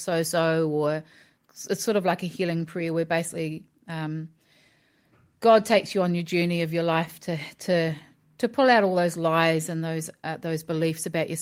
so so, or it's sort of like a healing prayer where basically um, God takes you on your journey of your life to to to pull out all those lies and those uh, those beliefs about